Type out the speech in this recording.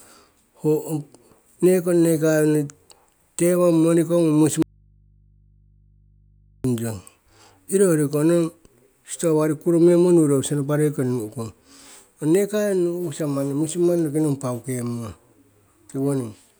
ho ong nekong nekanoyu nu tewamong moniko ngung musimang rorihung yong. Iro hoyoriko nong stoa kori kuromemmo nudols naparei kori nu'ukong. Ong nekanyonu u'ukisa manni musimang noki nong paukem mong, tiwoning.